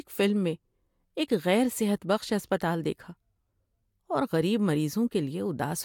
ایک فلم میں ایک غیر صحت بخش اسپتال دیکھا اور غریب مریضوں کے لیے اداس